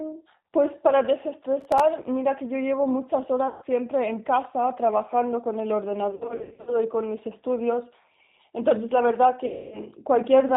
Mm, Pues para desestresar, mira que yo llevo muchas horas siempre en casa trabajando con el ordenador y todo y con mis estudios. Entonces, la verdad mm, cualquier